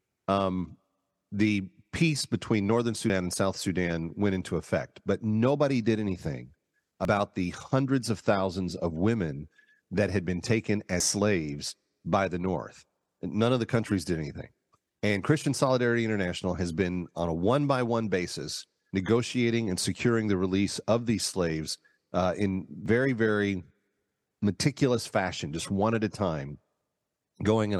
Um, the peace between Northern Sudan and South Sudan went into effect, but nobody did anything about the hundreds of thousands of women that had been taken as slaves by the North. None of the countries did anything. And Christian Solidarity International has been on a one by one basis negotiating and securing the release of these slaves uh, in very, very meticulous fashion, just one at a time, going and